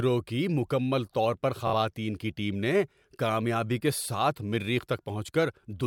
اسرو کی مکمل طور پر خواتین کی ٹیم نے کامیابی کے ساتھ مریخ تک پہنچ کر